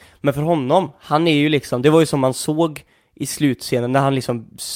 Men för honom, han är ju liksom, det var ju som man såg i slutscenen när han liksom